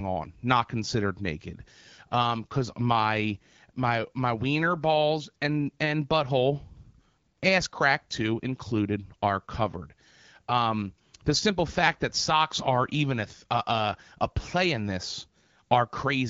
on, not considered naked, because um, my my my wiener balls and and butthole, ass crack too included, are covered. Um, the simple fact that socks are even a a, a play in this are crazy